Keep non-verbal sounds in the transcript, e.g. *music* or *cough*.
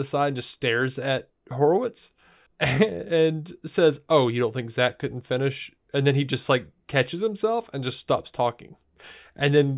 the side and just stares at Horowitz *laughs* and says, "Oh, you don't think Zach couldn't finish?" And then he just like catches himself and just stops talking, and then